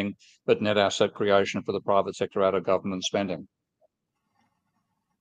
but net asset creation for the private sector out of government spending.